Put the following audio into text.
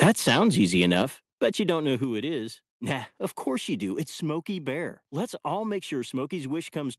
That sounds easy enough, but you don't know who it is. Nah, of course you do. It's Smokey Bear. Let's all make sure Smokey's wish comes